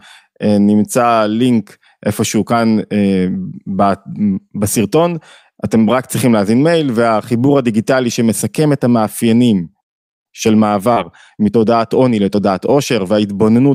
אה, נמצא לינק איפשהו כאן אה, בסרטון, אתם רק צריכים להזין מייל והחיבור הדיגיטלי שמסכם את המאפיינים של מעבר מתודעת עוני לתודעת עושר וההתבוננות